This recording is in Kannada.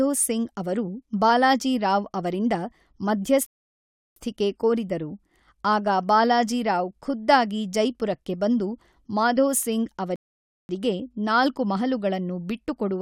ಸಿಂಗ್ ಅವರು ಬಾಲಾಜಿ ರಾವ್ ಅವರಿಂದ ಮಧ್ಯಸ್ಥಿಕೆ ಕೋರಿದರು, ಆಗ ಬಾಲಾಜಿ ರಾವ್ ಖುದ್ದಾಗಿ ಜೈಪುರಕ್ಕೆ ಬಂದು ಮಾಧೋ ಸಿಂಗ್ ಅವರಿಗೆ ನಾಲ್ಕು ಮಹಲುಗಳನ್ನು ಬಿಟ್ಟುಕೊಡುವಂತೆ